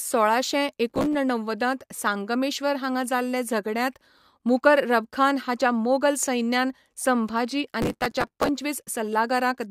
सोळाशे एकुणणव्वदांत सांगमेश्वर हांगा जाल्ले झगड्यांत मुकररबखान हाच्या मोगल सैन्यान संभाजी आनी ताच्या पंचवीस सल्लागारांक